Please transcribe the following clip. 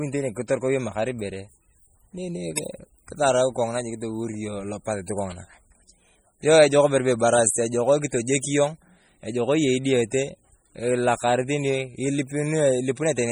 teni kiterukau yong lopasit jik kong'ina. Kwaa ejok ibere be ibarasil, ejoko kitojoki yong ejoko eyei diyete, ilakaar teni ilipunea teni